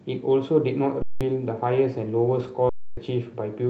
it also did not reveal the highest and lowest scores achieved by